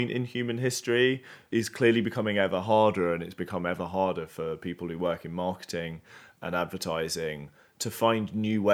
in human history is clearly becoming ever harder, and it's become ever harder for people who work in marketing and advertising to find new